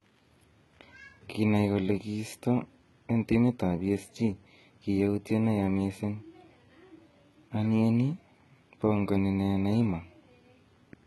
Kinai kole kistoo en timit ab PSG, ki yautiet neya mising- Anii any iih, pongoni nee Neymar?